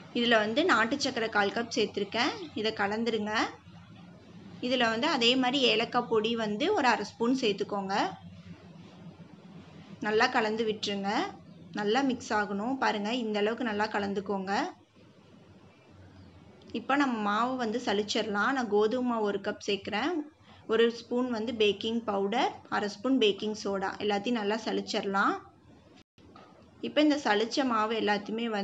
இதில் வந்து நாட்டு சக்கரை கால் கப் சேர்த்துருக்கேன் இதை கலந்துருங்க இதில் வந்து அதே மாதிரி ஏலக்காய் பொடி வந்து ஒரு அரை ஸ்பூன் சேர்த்துக்கோங்க நல்லா கலந்து விட்டுருங்க நல்லா மிக்ஸ் ஆகணும் பாருங்கள் இந்த அளவுக்கு நல்லா கலந்துக்கோங்க இப்போ நம்ம மாவு வந்து சளிச்சிடலாம் நான் கோதுமை மாவு ஒரு கப் சேர்க்குறேன் ஒரு ஸ்பூன் வந்து பேக்கிங் பவுடர் அரை ஸ்பூன் பேக்கிங் சோடா எல்லாத்தையும் நல்லா சளிச்சிடலாம் இப்போ இந்த சளிச்ச மாவு எல்லாத்தையுமே